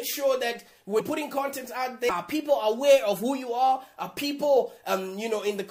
sure that when putting content out are people aware of who you are? Are people, um, you know, in the